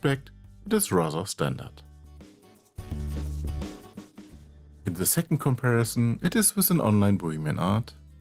respect, it is rather standard. In the second comparison, it is with an online Bohemian art,